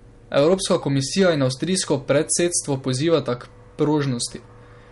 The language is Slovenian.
Evropska komisija in avstrijsko predsedstvo pozivata k prožnosti.